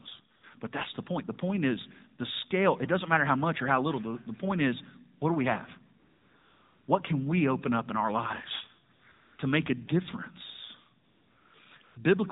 us. But that's the point. The point is the scale, it doesn't matter how much or how little. The, the point is, what do we have? What can we open up in our lives to make a difference? Biblical